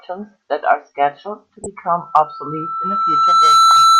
options that are scheduled to become obsolete in a future version.